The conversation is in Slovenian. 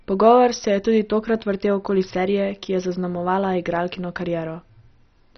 Pogovor se je tudi tokrat vrtel okoli serije, ki je zaznamovala igralkino kariero.